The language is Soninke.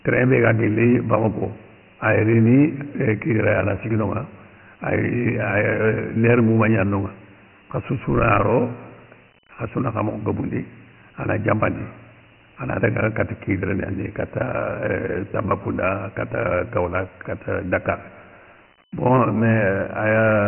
train bé ga guili bamako, ay rini éeeuh kidira ya ana sigui nonŋa ay ayeu lér mouma gnane nonŋa khassoussou na ro khassouna kha mokh gomoundi, khana diambandi, khana daga kata kidirani yane dé kata euuh tambacounda, kata kaolack, kata dakar. Bon mé aya